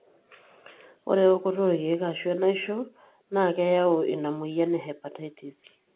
ore eokoto olkeek ashu enaishona keyau ina moyian e hepatitis.